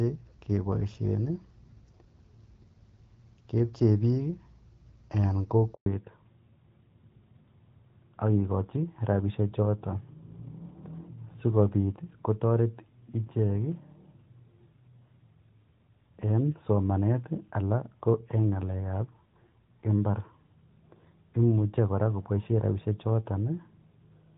keboishen kepchee biik en kokwet akikochi rabishe choton sikobit kotoret ichek en somanet anan ko en ngalekab mbar, imuche kora koboishen rabishechoton.